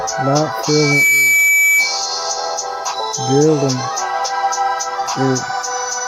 not feeling it, building it,